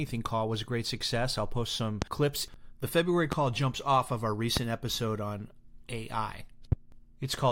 Anything call was a great success. I'll post some clips. The February call jumps off of our recent episode on AI. It's called